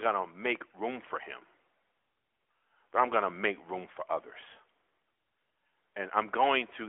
going to make room for him, but I'm going to make room for others. And I'm going to,